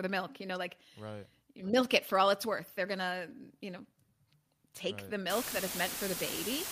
the milk you know like right. milk it for all it's worth they're gonna you know take right. the milk that is meant for the baby